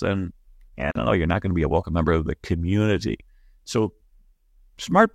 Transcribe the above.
then I don't know, you're not going to be a welcome member of the community. So Smart